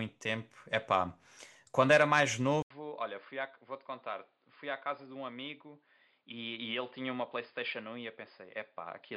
muito tempo. Epá, quando era mais novo, olha, fui à- vou-te contar, fui à casa de um amigo e, e ele tinha uma PlayStation 1 e eu pensei, epá, aquilo